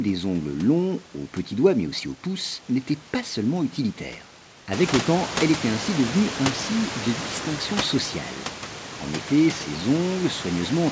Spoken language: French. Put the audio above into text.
des ongles longs, aux petits doigts mais aussi aux pouces, n'était pas seulement utilitaire. Avec le temps, elle était ainsi devenue un signe de distinction sociale. En effet, ces ongles, soigneusement